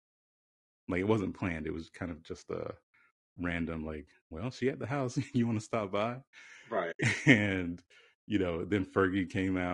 like it wasn't planned it was kind of just a random like well she at the house you want to stop by right and you know then fergie came